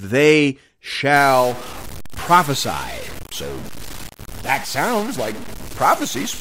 they shall prophesy. So that sounds like prophecy,